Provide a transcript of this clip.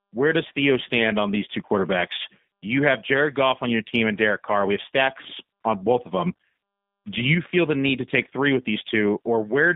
Where does Theo stand on these two quarterbacks? You have Jared Goff on your team and Derek Carr. We have stacks on both of them. Do you feel the need to take three with these two, or where